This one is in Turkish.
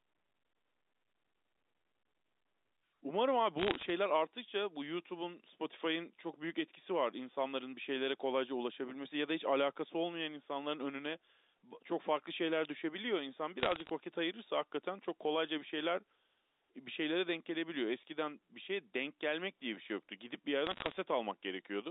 Umarım abi bu şeyler arttıkça bu YouTube'un, Spotify'ın çok büyük etkisi var. İnsanların bir şeylere kolayca ulaşabilmesi ya da hiç alakası olmayan insanların önüne b- çok farklı şeyler düşebiliyor. İnsan birazcık vakit ayırırsa hakikaten çok kolayca bir şeyler bir şeylere denk gelebiliyor. Eskiden bir şeye denk gelmek diye bir şey yoktu. Gidip bir yerden kaset almak gerekiyordu.